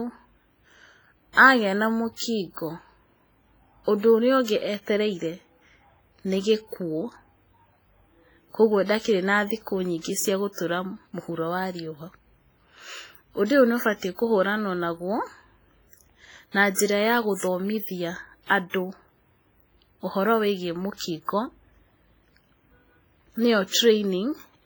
agĩa na mũkingo ũndũ ũrĩa ũngĩ etereire nĩ gĩkuo. Koguo ndakĩrĩ na thikũ nyingĩ cia gũtũra mũhuro wa riũa. Ũndũ ũyũ nĩ ũbatiĩ kũhũranwao naguo na njĩra ya gũthomithia andũ ũhoro wĩgiĩ mũkingo, nĩyo training